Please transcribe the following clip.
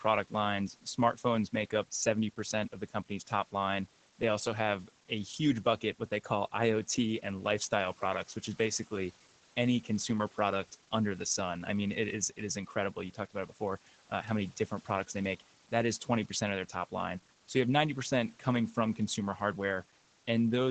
product lines. Smartphones make up 70% of the company's top line. They also have a huge bucket, what they call IoT and lifestyle products, which is basically any consumer product under the sun. I mean, it is it is incredible. You talked about it before, uh, how many different products they make. That is 20% of their top line. So you have 90% coming from consumer hardware, and those